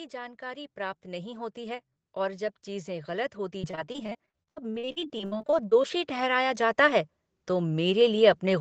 जानकारी प्राप्त नहीं होती है और जब चीज़ें गलत होती जाती हैं तब मेरी टीमों को दोषी ठहराया जाता है तो मेरे लिए अपने गुस्से